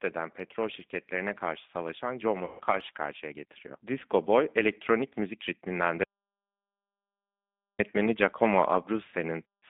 eden petrol şirketlerine karşı savaşan Jomo'yu karşı karşıya getiriyor. Disco Boy, elektronik müzik ritminden yönetmeni Giacomo Abruzzi'nin